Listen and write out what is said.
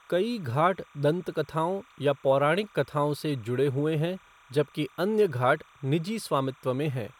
कई घाट दंतकथाों या पौराणिक कथाओं से जुड़े हुए हैं जबकि अन्य घाट निजी स्वामित्व में हैं।